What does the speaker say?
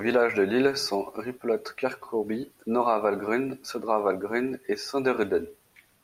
villages de l'île sont Replot kyrkoby, Norra Vallgrund, Södra Vallgrund et Söderudden.